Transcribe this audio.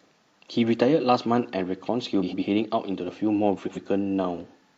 he retired last month and reckons he will be heading out into the field more frequently now